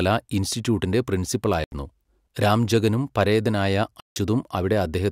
ഇൻസ്റ്റിറ്റ്യൂട്ടിന്റെ പ്രിൻസിപ്പലായിരുന്നു, രാംജഗനും പരേതനായ അച്യുതും അവിടെ അദ്ദേഹത്തിന്റെ